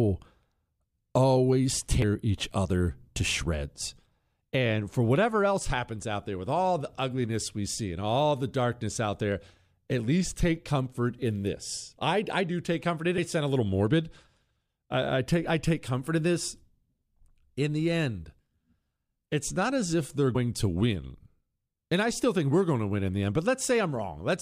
always tear each other to shreds. And for whatever else happens out there, with all the ugliness we see and all the darkness out there, at least take comfort in this. I, I do take comfort in may sound a little morbid. I, I take I take comfort in this. In the end, it's not as if they're going to win and I still think we're going to win in the end. But let's say I'm wrong. Let's